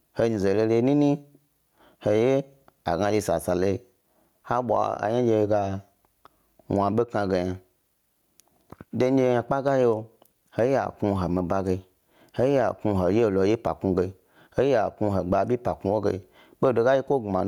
He nyizere nini he ye sasare he bwa yna ndye hega wna hedye kna ye yna, than ndye a ynakpe gay o, he iya he gnu he myi bage, he eya he gnu he lo pa kpmi ba ge, he eya he gnu he gba ha bi pa kpmi woge, boga yi, ko gnamanu